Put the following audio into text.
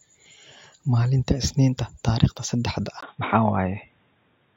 malinta isninta tariqda saxda ahh maxawaye